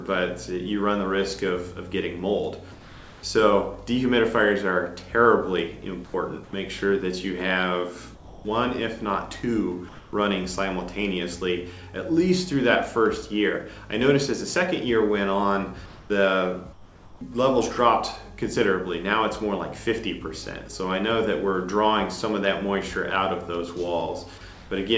but you run the risk of, of getting mold. So dehumidifiers are terribly important. Make sure that you have one, if not two, running simultaneously, at least through that first year. I noticed as the second year went on, the levels dropped considerably. Now it's more like 50%. So I know that we're drawing some of that moisture out of those walls. But